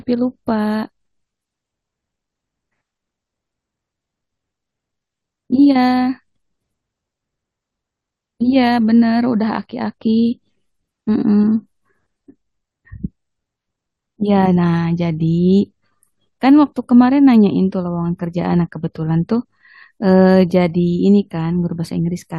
tapi lupa. Iya, iya bener, udah aki-aki. Mm-mm. Ya, nah jadi kan waktu kemarin nanyain tuh lowongan kerjaan, nah kebetulan tuh eh, jadi ini kan guru bahasa Inggris